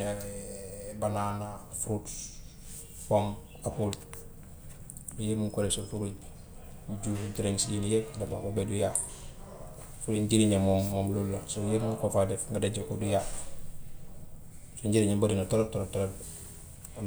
banaana, fruit, pomme, apple, yooyu mun nga koo def sa fridge juice, drinks, yooyu yëpp def ko fa ba du yàqu. Fridge njëriñam moom moom loolu la so yëpp mun nga ko faa def nga denc ko du yàqu njëriñam bari na trop trop trop am